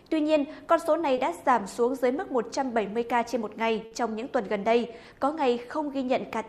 Tuy nhiên, con số này đã giảm xuống dưới mức 170 ca trên một ngày trong những tuần gần đây, có ngày không ghi nhận ca tử